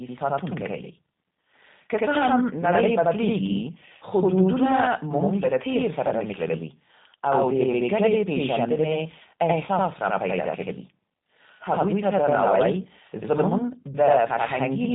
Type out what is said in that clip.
ساتونکی دی. که څه هم نړۍ بدلېږي، خو دودونه موږ له تېر سره نښلوي او د یوې ګډې پیژندنې احساس راپیدا کوي. هغوی ته درناوی زموږ د فرهنګي